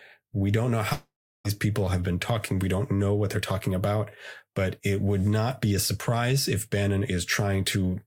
We don't know how these people have been talking. We don't know what they're talking about, but it would not be a surprise if Bannon is trying to